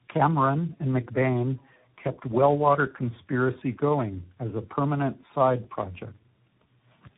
Cameron and McBain kept Wellwater Conspiracy going as a permanent side project.